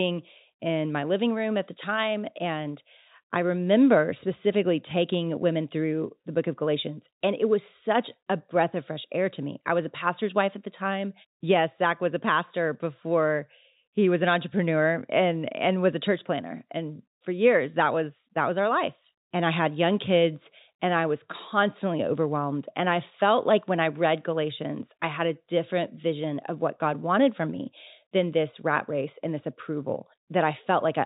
leading in my living room at the time and I remember specifically taking women through the book of Galatians, and it was such a breath of fresh air to me. I was a pastor's wife at the time. Yes, Zach was a pastor before he was an entrepreneur and and was a church planner. And for years that was that was our life and I had young kids and I was constantly overwhelmed. And I felt like when I read Galatians, I had a different vision of what God wanted from me than this rat race and this approval that I felt like I